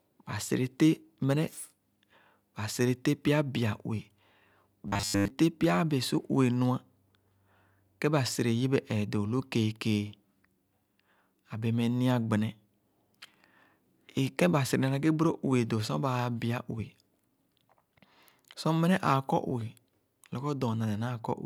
ba sere teh mene, ba sere teh pya bia ue, ba sere teh pya abẽẽ su ue nu-a. Kèn ba sere yibe-ẽẽ dõ lu kẽẽ kẽẽ. Ãbẽẽ meh nia gbene. Ẽ kẽn ba sere na ghe bõróh ue doh sor baa bia ue, sor mene aa kɔr ue, lɔgɔ dõõna neh naa kɔr